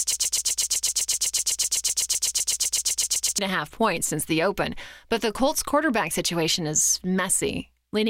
and a half points since the open, but the Colts quarterback situation is messy. Leaning